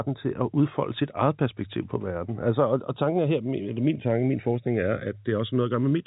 retten til at udfolde sit eget perspektiv på verden. Altså, og, og tanken er her, min, eller min tanke, min forskning er, at det er også noget at gøre med